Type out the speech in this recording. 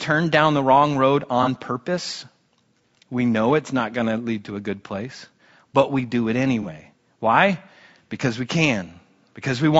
turn down the wrong road on purpose. We know it's not going to lead to a good place, but we do it anyway. Why? Because we can because we